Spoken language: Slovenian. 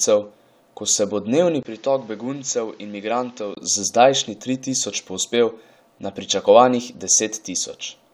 ko se bo dnevni pritok beguncev in migrantov z zdajšnjih tri tisoč povzpel na pričakovanih deset tisoč.